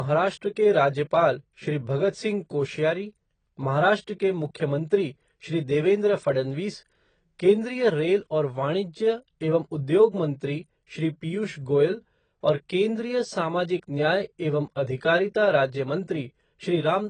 महाराष्ट्र के राज्यपाल श्री भगत सिंह कोश्यारी, महाराष्ट्र के मुख्यमंत्री श्री देवेंद्र फडणवीस, केंद्रीय रेल और वाणिज्य एवं उद्योग मंत्री श्री पीयूष गोयल और केंद्रीय सामाजिक न्याय एवं अधिकारिता राज्यमंत्री श्री रामदास